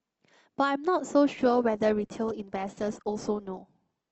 but I'm not so sure whether retail investors also know